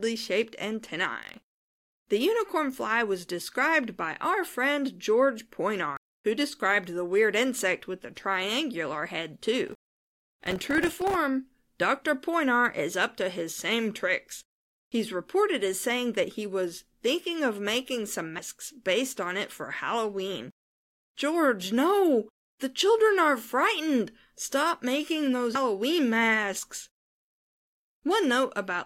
shaped antennae. The unicorn fly was described by our friend George Poinar who described the weird insect with the triangular head, too. And true to form, Dr. Poinar is up to his same tricks. He's reported as saying that he was thinking of making some masks based on it for Halloween. George, no! The children are frightened! Stop making those Halloween masks! One note about